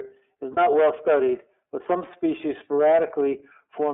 is not well studied, but some species sporadically form